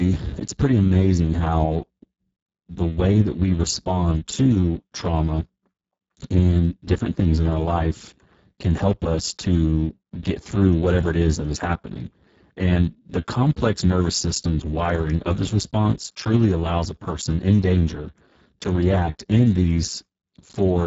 it's pretty amazing how the way that we respond to trauma and different things in our life can help us to get through whatever it is that is happening. And the complex nervous system's wiring of this response truly allows a person in danger to react in these four